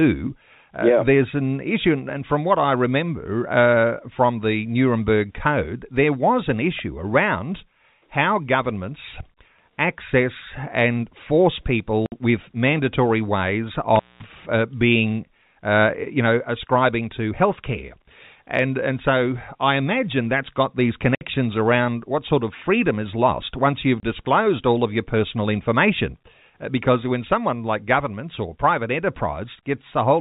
II. Uh, yeah. There's an issue, and from what I remember uh, from the Nuremberg Code, there was an issue around how governments access and force people with mandatory ways of being uh, you know, ascribing to healthcare. And, and so I imagine that's got these connections around what sort of freedom is lost once you've disclosed all of your personal information. Uh, because when someone like governments or private enterprise gets a hold